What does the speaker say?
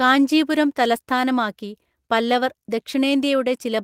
കാഞ്ചീപുരം തലസ്ഥാനമാക്കി പല്ലവർ ദക്ഷിണേന്ത്യയുടെ ചില